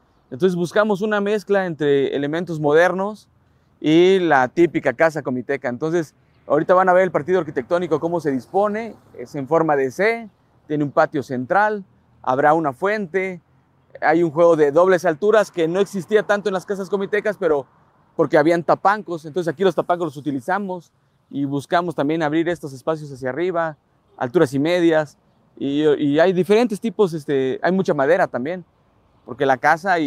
Entonces buscamos una mezcla entre elementos modernos y la típica casa comiteca. Entonces, ahorita van a ver el partido arquitectónico, cómo se dispone. Es en forma de C, tiene un patio central, habrá una fuente, hay un juego de dobles alturas que no existía tanto en las casas comitecas, pero porque habían tapancos, entonces aquí los tapancos los utilizamos y buscamos también abrir estos espacios hacia arriba, alturas y medias, y, hay diferentes tipos, este, hay mucha madera también, porque la casa